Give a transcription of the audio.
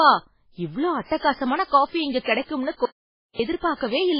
இவ்ளோ அட்டகாசமான காஃபி இங்க கெடைக்கும்னு எதிர்பார்க்கவே